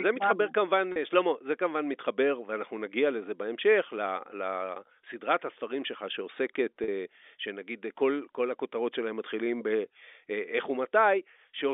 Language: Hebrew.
מתחבר מתחבר כמובן, אה, שלמה, זה כמובן מתחבר, ואנחנו נגיע לזה בהמשך, לסדרת הספרים שלך שעוסקת, אה, שנגיד אה, כל, כל הכותרות שלהם מתחילים באיך ומתי,